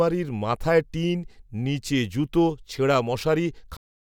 আলমারির মাথায় টিন, নিচে জুতো, ছেঁড়া মশারি,